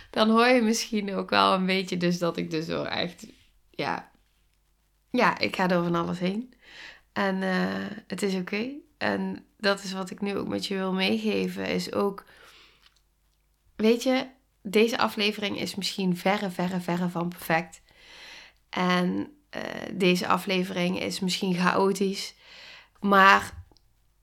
dan hoor je misschien ook wel een beetje dus dat ik dus wel echt, ja, ja, ik ga door van alles heen. En eh, het is oké. En dat is wat ik nu ook met je wil meegeven, is ook, weet je, deze aflevering is misschien verre, verre, verre van perfect. En eh, deze aflevering is misschien chaotisch, maar